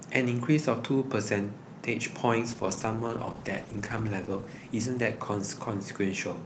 an increase of two percentage points for someone of that income level isn't that consequential